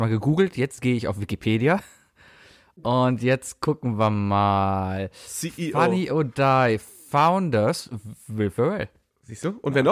gegoogelt, jetzt gehe ich auf Wikipedia. Und jetzt gucken wir mal. CEO. Funny or Die, Founders, Will Ferrell. Siehst du? Und ja. wer